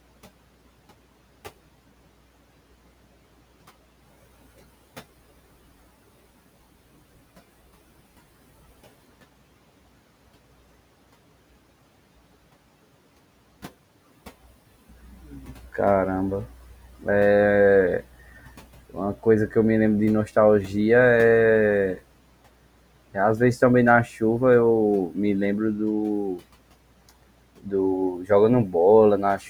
Caramba. É, uma coisa que eu me lembro de nostalgia é, é às vezes também na chuva eu me lembro do do jogando bola na